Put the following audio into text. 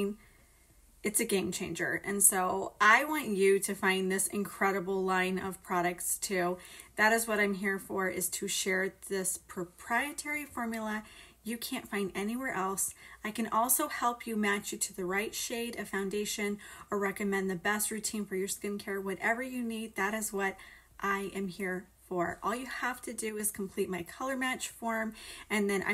it's a game changer. And so I want you to find this incredible line of products too. That is what I'm here for is to share this proprietary formula you can't find anywhere else. I can also help you match you to the right shade of foundation or recommend the best routine for your skincare, whatever you need. That is what I am here for. All you have to do is complete my color match form, and then I'm